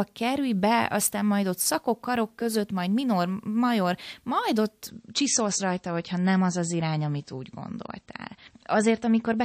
kerülj be, aztán majd ott szakok, karok között, majd minor, major, majd ott csiszolsz rajta, hogyha nem az az irány, amit úgy gondoltál azért, amikor